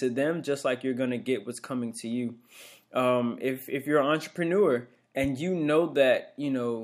to them just like you're going to get what's coming to you um, if if you're an entrepreneur and you know that you know